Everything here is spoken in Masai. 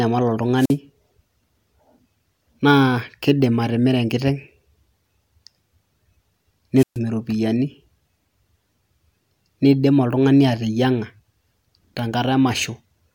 oltung'ani naa kidim atimira enkiteng iropiyiani nidim oltung'ani ateyiang'a tenkata emasho